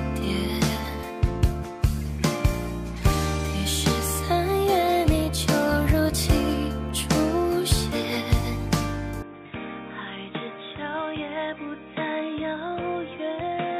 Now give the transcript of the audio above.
不再遥远，